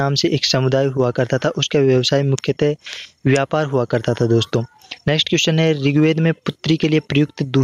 नाम से एक समुदाय हुआ करता था उसका व्यवसाय मुख्यतः व्यापार हुआ करता था दोस्तों नेक्स्ट क्वेश्चन है ऋग्वेद में पुत्री के लिए प्रयुक्त